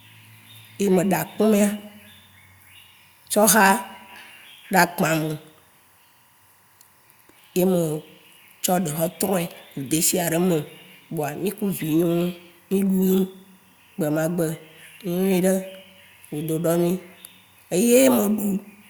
yi me ɖa kumɛa, tsɔ ha ɖa agbame ye metsɔ ɖe hetrɔɛ ku desia ɖe eme kpoa, miku vinyewo miɖu gbemagbe nyuiɖe podo ɖɔmi. e ye me ɖu